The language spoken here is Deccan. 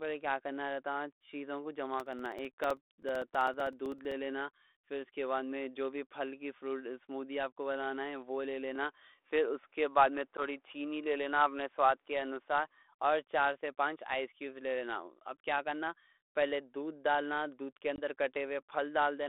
پہلے کیا کرنا رہتا ہے، چیزوں کو جمع کرنا۔ ایک کپ تازہ دودھ لے لینا۔ پھر اس کے بعد میں جو بھی پھل کی فروٹ سموڈی آپ کو بنانا ہے وہ لے لینا۔ پھر اس کے بعد میں تھوڑی چینی لے لینا اپنے سواد کے انسار، اور چار سے پانچ آئس کیوبز لے لینا۔ اب کیا کرنا: پہلے دودھ ڈالنا، دودھ کے اندر کٹے ہوئے پھل ڈال